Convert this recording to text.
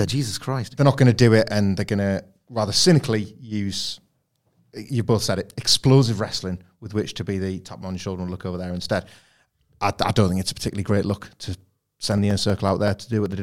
Jesus Christ. They're not going to do it, and they're going to rather cynically use you both said it, explosive wrestling with which to be the top man shoulder and look over there instead. I, I, don't think it's a particularly great look to send the inner circle out there to do what they did